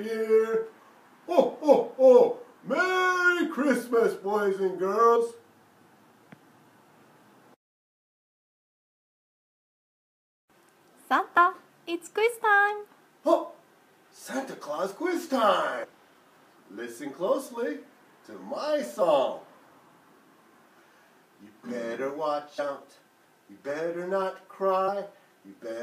Year. Oh, oh, oh! Merry Christmas, boys and girls! Santa, it's quiz time! Oh, Santa Claus quiz time! Listen closely to my song. You better watch out. You better not cry. You better